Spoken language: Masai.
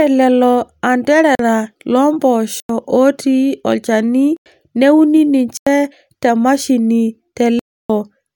lelo anterera loo mpoosho ootii olchani neuni ninche te mashini telelo